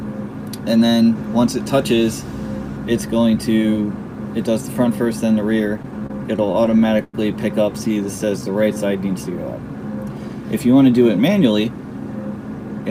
And then once it touches, it's going to, it does the front first, then the rear, it'll automatically pick up, see this says the right side needs to go up. If you want to do it manually,